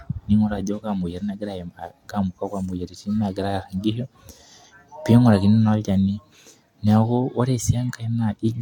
ningor ajo kakua moyiaritin naagira aimaa, pee ingurakini naa olchani ore sii enkae,